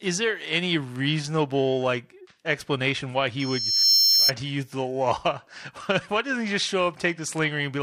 is there any reasonable like explanation why he would try to use the law? why doesn't he just show up, take the sling ring, and be